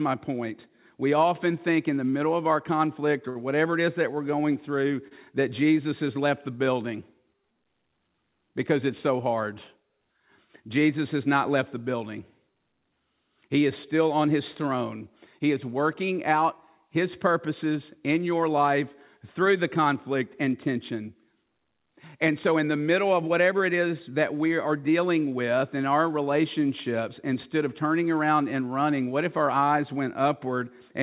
my point. We often think in the middle of our conflict or whatever it is that we're going through that Jesus has left the building because it's so hard. Jesus has not left the building. He is still on his throne. He is working out his purposes in your life through the conflict and tension. And so, in the middle of whatever it is that we are dealing with in our relationships, instead of turning around and running, what if our eyes went upward